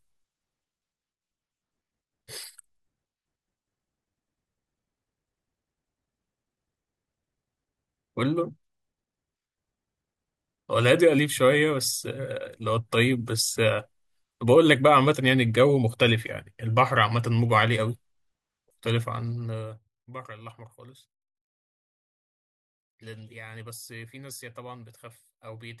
كله هو الهادي قليل شويه بس آه، اللي هو الطيب بس آه، بقول لك بقى عامه يعني الجو مختلف يعني البحر عامه موجه عالي قوي مختلف عن آه، البحر الاحمر خالص لأن- يعني بس في ناس يعني طبعا بتخاف او